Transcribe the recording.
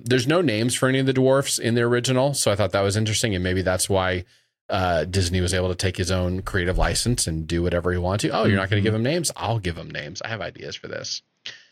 there's no names for any of the dwarfs in the original, so I thought that was interesting, and maybe that's why uh, Disney was able to take his own creative license and do whatever he wanted to. Oh, you're not going to give mm-hmm. him names? I'll give him names. I have ideas for this.